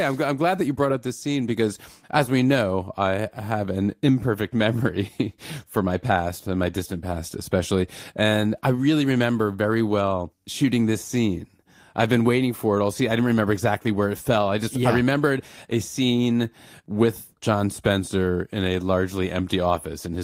I'm, am glad that you brought up this scene because, as we know, I have an imperfect memory for my past and my distant past, especially. And I really remember very well shooting this scene. I've been waiting for it all. See, I didn't remember exactly where it fell. I just yeah. I remembered a scene with John Spencer in a largely empty office in his